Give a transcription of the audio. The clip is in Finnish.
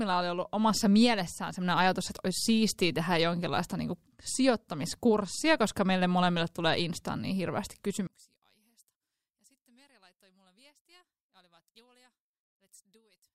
oli ollut omassa mielessään semmoinen ajatus, että olisi siistiä tehdä jonkinlaista niinku sijoittamiskurssia, koska meille molemmille tulee Instaan niin hirveästi kysymyksiä aiheesta. Ja sitten Merja laittoi mulle viestiä ja oli vaan, että Julia, Let's do it.